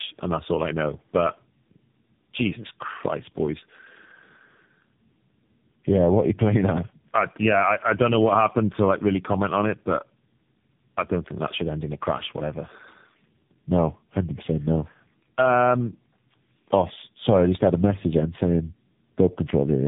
and that's all I know. But Jesus Christ, boys! Yeah, what are you playing at? I, yeah, I, I don't know what happened to like really comment on it, but I don't think that should end in a crash. Whatever. No, hundred percent no. Um. Oh, sorry, I just had a message and saying dope controller